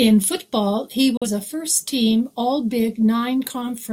In football, he was a first team All-Big Nine Conference